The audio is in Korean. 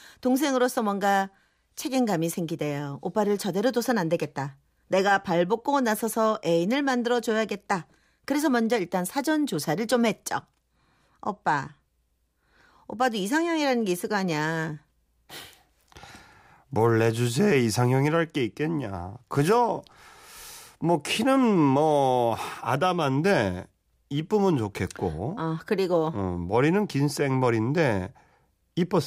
동생으로서 뭔가 책임감이 생기대요. 오빠를 저대로 둬선 안 되겠다. 내가 발벗고 나서서 애인을 만들어줘야겠다. 그래서 먼저 일단 사전 조사를 좀 했죠. 오빠. 오빠도 이상형이라는 게 있을 거 아니야. 몰래 주제에 이상형이랄 게 있겠냐. 그저 뭐 키는 뭐 아담한데 이쁘면 좋겠고. 아 어, 그리고 어, 머리는 긴 생머리인데 이뻤으면